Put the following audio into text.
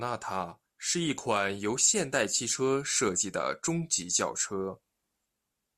纳塔是一款由现代汽车设计的中级轿车。